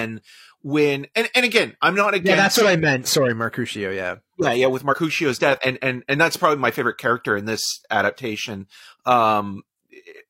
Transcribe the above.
when and and again, I'm not against. Yeah, that's what I meant. Sorry, Mercutio. Yeah, yeah, yeah. With Mercutio's death, and and and that's probably my favorite character in this adaptation. Um,